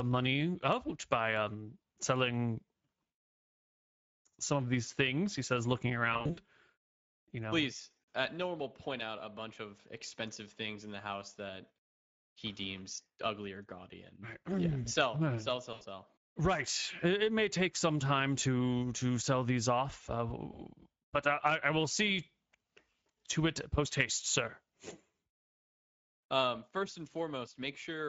money out by um selling some of these things. He says, looking around. You know, please. Uh, Norm will point out a bunch of expensive things in the house that he deems ugly or gaudy, and right. yeah, hmm. sell, right. Uh, sell, sell, sell. Right. It may take some time to to sell these off, uh, but I, I will see to it post haste, sir. Um, first and foremost, make sure